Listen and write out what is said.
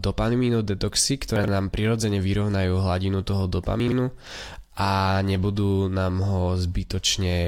detoxy, ktoré nám prirodzene vyrovnajú hladinu toho dopamínu a nebudú nám ho zbytočne